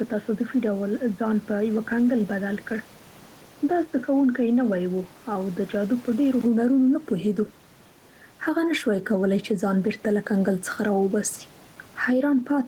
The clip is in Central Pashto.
په تصادفي ډول ځان په یوه ګنګل بدل کړ. دا زده کوونکی نوی و او د جادو په ډېرو هنرونو نه پوهېدو. هغه نه شوای کولی چې ځان بېرته له کنګل څخه را وباسي. حیران پاتې